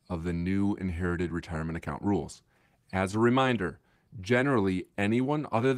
of the new inherited retirement account rules. As a reminder, generally anyone other